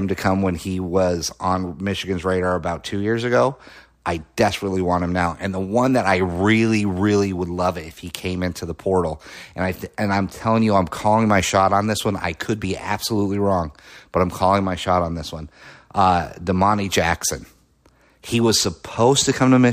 to come when he was on Michigan's radar about 2 years ago. I desperately want him now. And the one that I really, really would love if he came into the portal. And I th- and I'm telling you, I'm calling my shot on this one. I could be absolutely wrong, but I'm calling my shot on this one. Uh, Jackson. He was supposed to come to